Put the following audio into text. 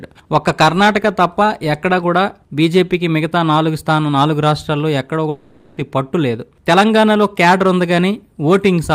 ఒక్క కర్ణాటక తప్ప ఎక్కడ కూడా బీజేపీకి మిగతా నాలుగు స్థానం నాలుగు రాష్ట్రాల్లో ఎక్కడో పట్టు లేదు తెలంగాణలో క్యాడర్ ఉంది కానీ ఓటింగ్